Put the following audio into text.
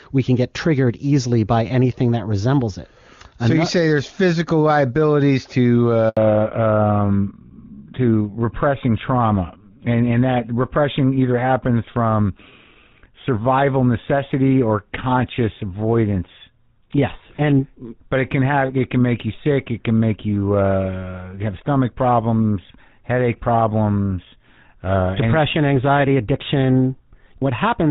we can get triggered easily by anything that resembles it so you say there's physical liabilities to uh, um, to repressing trauma, and and that repression either happens from survival necessity or conscious avoidance. Yes, and but it can have it can make you sick. It can make you uh, have stomach problems, headache problems, uh, depression, and, anxiety, addiction what happens